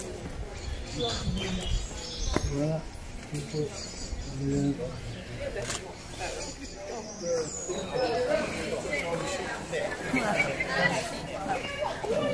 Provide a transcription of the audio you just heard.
Yeah.